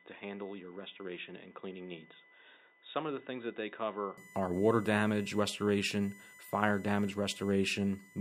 to handle your restoration and cleaning needs. Some of the things that they cover are water damage restoration, fire damage restoration,